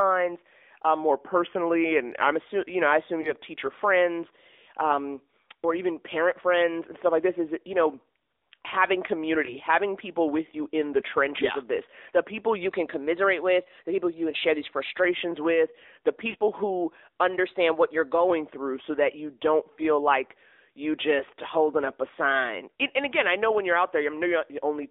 lines um, more personally, and I'm assume you know I assume have teacher friends um, or even parent friends and stuff like this. Is you know having community, having people with you in the trenches yeah. of this, the people you can commiserate with, the people you can share these frustrations with, the people who understand what you're going through so that you don't feel like you just holding up a sign. And again, I know when you're out there, I know you're not the only